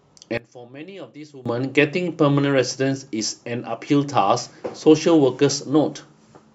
and for many of these women getting permanent residence is an uphill task social workers note